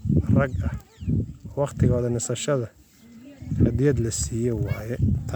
rag ah waqtigooda nasashada hadiyad lasiyay waya tan